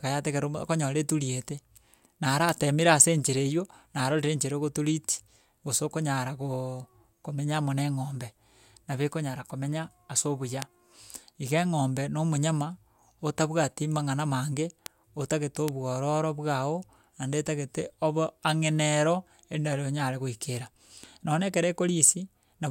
yategerera, okonyora eturiete, naratemire ase enchera eywo, narorire enchera ogotreat gose okonyara gooo komenya amo na eng'ombe, nabo ekonyara komenya ase obuya. Iga eng'ombe, na omonyama, otabwati mang'ana mange, otagete obwororo bwago, naende etagete obe ang'e nero, endaro onyare goikera. Nonye na ekero ekorisia, nabo